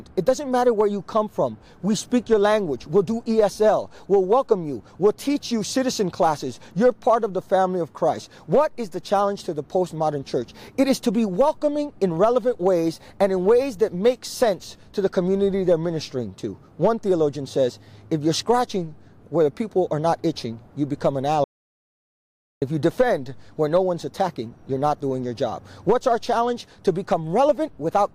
it doesn't matter where you come from, we speak your language, we'll do ESL, we'll welcome you, we'll teach you citizen classes, you're part of the family of Christ. What is the challenge to the postmodern church? It is to be welcoming in relevant ways and in ways that make sense to the community they're ministering to. One theologian says, if you're scratching where the people are not itching, you become an ally if you defend where no one's attacking, you're not doing your job. What's our challenge? To become relevant without